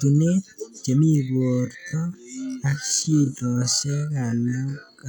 Etunet, che mi porto, ak shidoshek alak